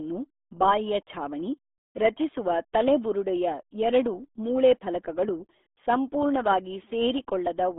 (ಬಾಯಿಯ ಛಾವಣಿ) ರಚಿಸುವ ತಲೆಬುರುಡೆಯ ಎರಡು ಮೂಳೆಫಲಕಗಳು ಸಂಪೂರ್ಣವಾಗಿ ಸೇರಿಕೊಳ್ಳದ